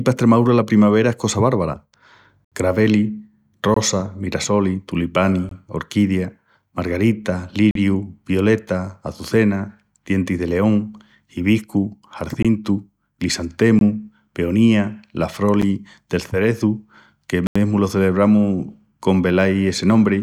pa Estremaúra la primavera es cosa bárbara: cravelis, rosas, mirassolis, tulipanis, orquidias, margaritas, lirius, violetas, açucenas, dientis de león, hibiscus, jarcintus, glisantemus, peonías, las frolis del cerezu, que mesmu lo celebramus con velaí essi nombri,